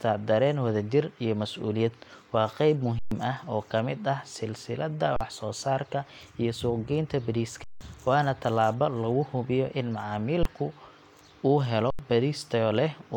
dareen wadajir iyo mas’uuliyad. Waa qayb muhiim ah oo ka mid ah silsiladda waxsoosaarka iyo suuq-geynta bariiska, waana tallaabo lagu hubiyo in macaamilka uu helo bariis tayo leh